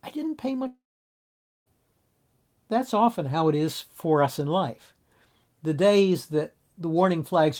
I didn't pay much That's often how it is for us in life. The days that the warning flags